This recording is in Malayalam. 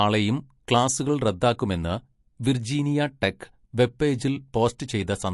നാളെയും ക്ലാസുകൾ റദ്ദാക്കുമെന്ന് വിർജീനിയ ടെക് വെബ് പേജിൽ പോസ്റ്റ് ചെയ്ത